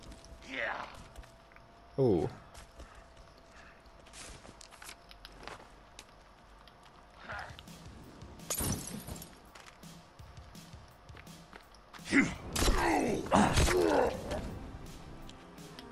Oh.